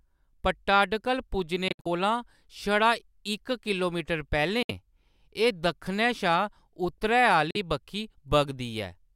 पट्टाडकल पुज्जने कोला छड़ा इक किलोमीटर पैह्‌‌‌लें, एह्‌‌ दक्खनै शा उत्तरै आह्‌ली बक्खी बगदी ऐ।